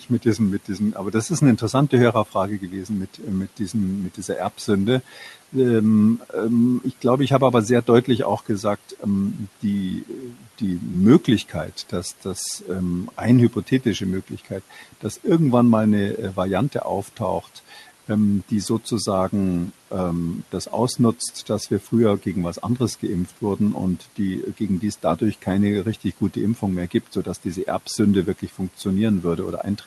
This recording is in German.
mit diesem, mit diesem, aber das ist eine interessante Hörerfrage gewesen mit mit diesem, mit dieser Erbsünde. Ähm, ähm, ich glaube, ich habe aber sehr deutlich auch gesagt, ähm, die die Möglichkeit, dass das ähm, rein hypothetische Möglichkeit, dass irgendwann mal eine äh, Variante auftaucht, ähm, die sozusagen ähm, das ausnutzt, dass wir früher gegen was anderes geimpft wurden und die gegen dies dadurch keine richtig gute Impfung mehr gibt, sodass diese Erbsünde wirklich funktionieren würde oder eintreten